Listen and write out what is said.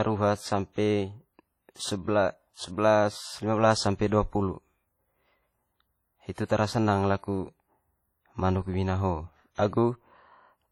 ruha sampe sebela sebelas limabelas sampe duapulu, hitu tara senang laku manuk wina ho agu